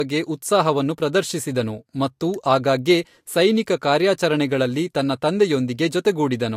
ಬಗ್ಗೆ ಉತ್ಸಾಹವನ್ನು ಪ್ರದರ್ಶಿಸಿದನು ಮತ್ತು ಆಗಾಗ್ಗೆ ಸೈನಿಕ ಕಾರ್ಯಾಚರಣೆಗಳಲ್ಲಿ ತನ್ನ ತಂದೆಯೊಂದಿಗೆ ಜೊತೆಗೂಡಿದನು.